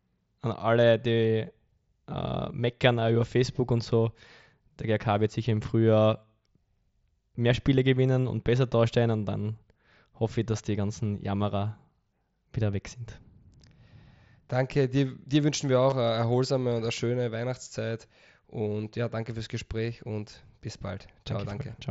an alle, die äh, meckern auch über Facebook und so. Der GK wird sicher im Frühjahr mehr Spiele gewinnen und besser dastehen und dann hoffe ich, dass die ganzen Jammerer wieder weg sind. Danke, dir, dir wünschen wir auch eine erholsame und eine schöne Weihnachtszeit. Und ja, danke fürs Gespräch und bis bald. Ciao, danke. danke.